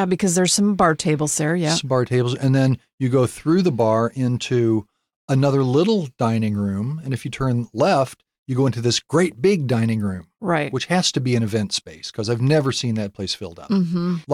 because there's some bar tables there. Yeah. Some bar tables. And then you go through the bar into another little dining room. And if you turn left, you go into this great big dining room, right? Which has to be an event space because I've never seen that place filled up. Mm-hmm.